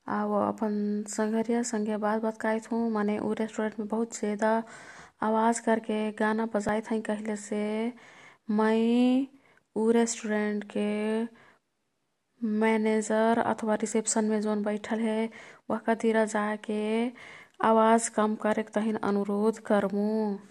आउ अपन सन्घरिया संगे बात बत्काईत् हुँ। मने उ रेस्टुरेन्टमे बहुत जेदा अवाज कर्के गाना बजाईत् हैं कह्लेसे मै उ रेस्टुरेन्टके मेनेजर अथवा रिसेप्सनमे जोन बैठल हे। ओह्का तिरा जाके आवाज कम करेक तहिन अनुरोध कर्मुं।